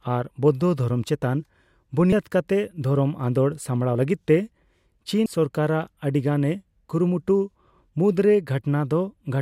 ᱟᱨ ᱵᱳᱫᱽᱫᱷᱚ ᱫᱷᱚᱨᱚᱢ ᱪᱮᱛᱟᱱ ᱵᱩᱱᱤᱭᱟᱹᱫᱽ ᱠᱟᱛᱮ ᱫᱷᱚᱨᱚᱢ ᱟᱫᱳᱲ ᱥᱟᱢᱵᱽᱲᱟᱣ ᱞᱟᱹᱜᱤᱫᱛᱮ ᱪᱤᱱ ᱥᱚᱨᱠᱟᱨᱟᱜ ᱟᱹᱰᱤᱜᱟᱱ ᱮ ᱠᱩᱨᱩᱢᱩᱴᱩ ᱢᱩᱫᱨᱮ ᱜᱷᱚᱴᱚᱱᱟ ᱫᱚ